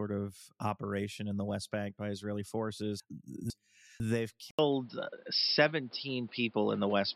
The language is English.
of operation in the West Bank by Israeli forces they've killed uh, 17 people in the West